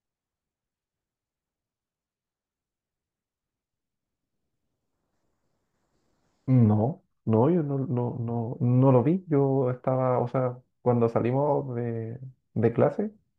No, no, yo no, no, no, no lo vi. Yo estaba, o sea, cuando salimos de, de clase,